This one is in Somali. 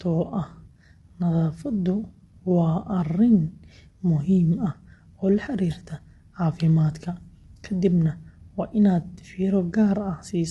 ah nadaafaddu waa arrin muhiim ah oo la xiriirta caafimaadka, kadibna waa inaad fiiro gaar ah siisaa